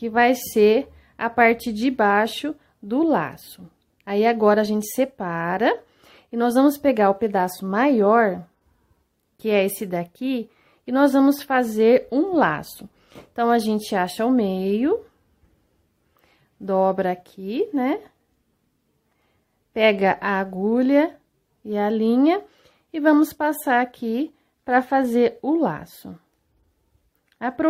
vai ser a parte de baixo do laço. Aí, agora, a gente separa e nós vamos pegar o pedaço maior, que é esse daqui, e nós vamos fazer um laço. Então, a gente acha o meio, dobra aqui, né? Pega a agulha e a linha e vamos passar aqui para fazer o laço.